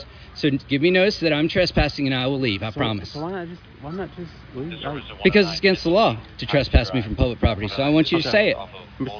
So give me notice that I'm trespassing and I will leave. I so, promise. So why not just why not just leave? because it's against the law to trespass me from public property. So I want you okay. to say it. Mr.